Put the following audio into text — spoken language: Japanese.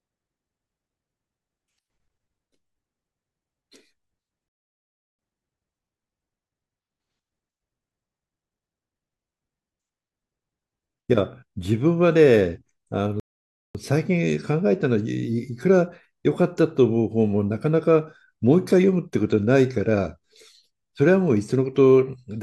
いや、自分はね、あの最近考えたのはいいくら良かったと思う本もなかなかもう一回読むってことはないから、それはもういっそのこと出